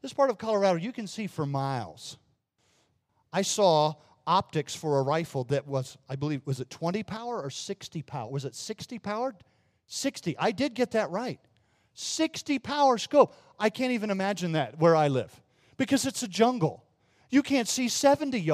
This part of Colorado, you can see for miles. I saw optics for a rifle that was, I believe, was it 20 power or 60 power? Was it 60 powered? 60. I did get that right. 60 power scope. I can't even imagine that where I live because it's a jungle. You can't see 70